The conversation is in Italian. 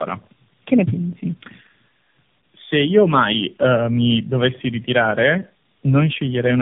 Che ne pensi? Se io mai uh, mi dovessi ritirare, non sceglierei una